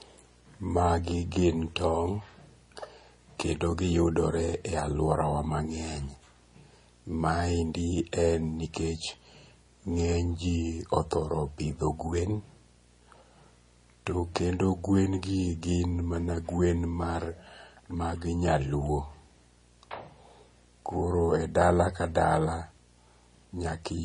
Magi gin tong' kendo giyudore e aluorawa mange'ny, maendi en nikech nge'nyji othore pitho gwen, to kendo gwen gi gin man gwen mag nyaluo, koro e dala ka dala